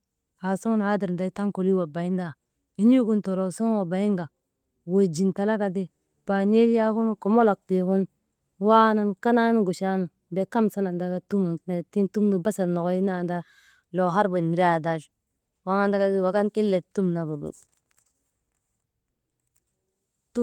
Aasuŋun haadir nday taŋ kolii wabayin taani, en̰igin toroo suŋun wabayinka, wojin talaka ti paaniyek yaagunu komolok tiigun kanaanu guchaanu bee kam sana taakaa, tum nu tindate, tiŋ tum nu basal nokoy nandaa, loo harba niranda waŋ andaka wak an illek tum nagu ti.